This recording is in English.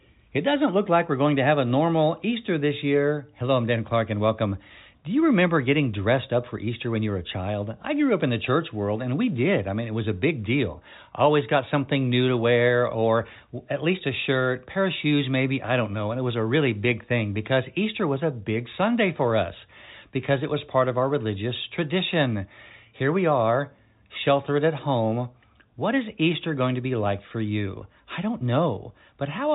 It doesn't look like we're going to have a normal Easter this year. Hello, I'm Dan Clark and welcome. Do you remember getting dressed up for Easter when you were a child? I grew up in the church world and we did. I mean, it was a big deal. Always got something new to wear or at least a shirt, pair of shoes maybe, I don't know. And it was a really big thing because Easter was a big Sunday for us because it was part of our religious tradition. Here we are, sheltered at home. What is Easter going to be like for you? I don't know. But how